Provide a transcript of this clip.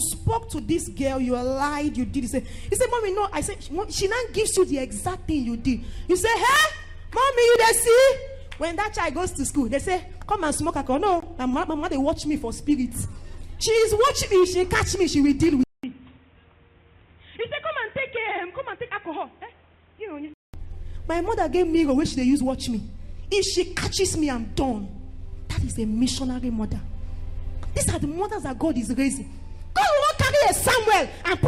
spoke to this girl, you lied, you did. He said, he said Mommy, no. I said, she now gives you the exact thing you did. You say, Hey, Mommy, you they see? When that child goes to school, they say, Come and smoke alcohol. No, my mother they watch me for spirits. She is watching me, she catch me, she will deal with me. He said, Come and take um, come and take alcohol. Eh? You know, my mother gave me a which they use watch me. If she catches me, I'm done. That is a missionary mother. These are the mothers that God is raising and put